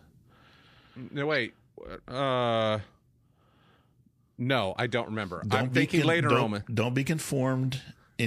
No, wait. Uh, no, I don't remember. Don't I'm thinking con- later Roman. Don't be conformed